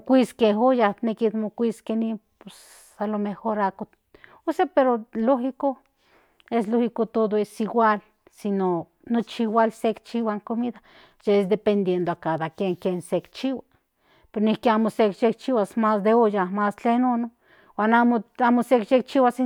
mokueiske ollas tikneki mukuiske nin a lo mejor ako pues si lógico todo es igual si no nochi igual se ikchihua in comida ke dependiendo cada kien se ikchihuas nijki amo se ikchihuas mas de olla s mas tlaen non huan amo se ikhcihuas in